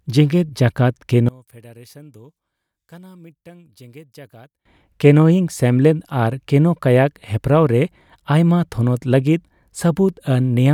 ᱡᱮᱜᱮᱫ ᱡᱟᱠᱟᱛ ᱠᱮᱱᱳ ᱯᱷᱮᱰᱟᱨᱮᱥᱚᱱ ᱫᱚ ᱠᱟᱱᱟ ᱢᱤᱫᱴᱟᱝ ᱡᱮᱜᱮᱫ ᱡᱟᱠᱟᱛ ᱠᱮᱱᱳᱭᱤᱝ ᱥᱮᱢᱞᱮᱫ ᱟᱨ ᱠᱮᱱᱳᱼᱠᱟᱭᱟᱠ ᱦᱮᱯᱨᱟᱣ ᱨᱮ ᱟᱭᱢᱟ ᱛᱷᱚᱱᱚᱛ ᱞᱟᱹᱜᱤᱫ ᱥᱟᱵᱩᱫ ᱟᱱ ᱱᱮᱭᱟᱢ